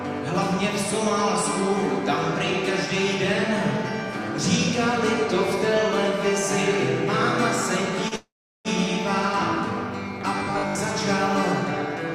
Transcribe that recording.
hlavně v Somálsku,